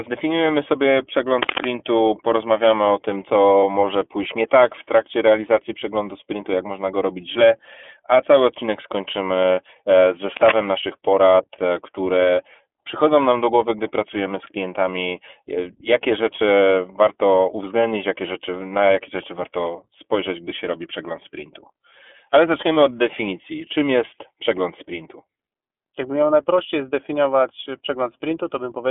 zdefiniujemy sobie przegląd sprintu, porozmawiamy o tym, co może pójść nie tak w trakcie realizacji przeglądu sprintu, jak można go robić źle, a cały odcinek skończymy e, zestawem naszych porad, e, które przychodzą nam do głowy, gdy pracujemy z klientami, e, jakie rzeczy warto uwzględnić, jakie rzeczy, na jakie rzeczy warto spojrzeć, gdy się robi przegląd sprintu. Ale zaczniemy od definicji. Czym jest przegląd sprintu? jakby miał najprościej zdefiniować przegląd sprintu, to bym powiedział,